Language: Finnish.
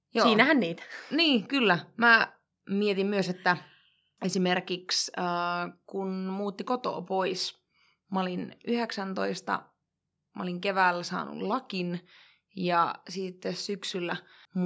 Joo. Siinähän niitä. Niin, kyllä. Mä mietin myös, että esimerkiksi äh, kun muutti kotoa pois, mä olin 19, mä olin keväällä saanut lakin ja sitten syksyllä